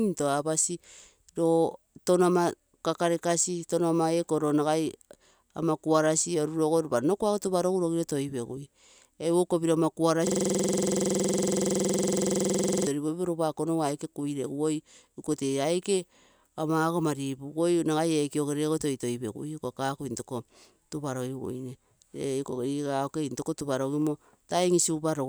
into apasi, roo tono ama kakarekasi tono ama ee koro nagai ama kuarasi lorulogo nagai ropa kuago tuparorogu rogiro toi pegui, egu iko kopiro ama kuarasi omitoroguine lopa ako nogu aike kui reguoi, nagai ekio gerego toitoipegui, iko kaku intoko apagasi, tuntuparogiguine ree iko riga kaku intoko tuparogim o time isigupa